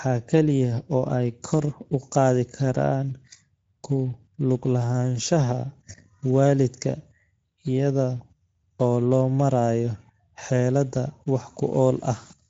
kaliya oo ay kor u qaadi karaan ku lug lahaanshaha waalidka iyada oo loo marayo xeelado wax ku ool ah.